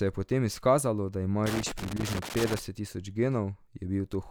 je potem izkazalo, da ima riž približno petdeset tisoč genov, je bil to